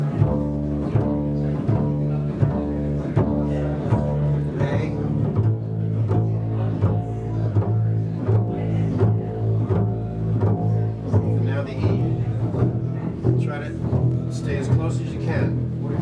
10.